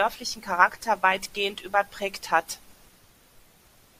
dörflichen Charakter weitgehend überprägt hat.